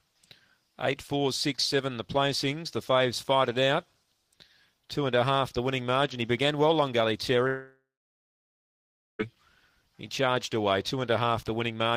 Eight, four, six, seven, the placings. The faves fight it out. Two and a half, the winning margin. He began well, Long Gully Terry. He charged away. Two and a half, the winning